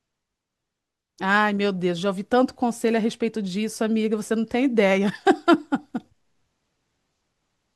Ai, meu Deus, já ouvi tanto conselho a respeito disso, amiga, você não tem ideia.